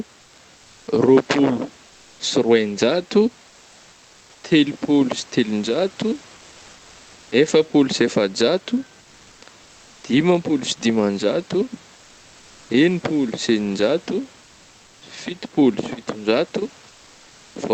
rôpolo sy roenjato, telopôlo sy telonjato, efapôlo sy efajato, dimampolo sy dimanjato, enipolo sy eninajato, fitopôlo sy fitonjato,